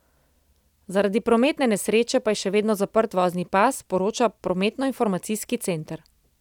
Zaradi prometne nesreče pa je še vedno zaprt vozni pas, poroča prometnoinformacijski center.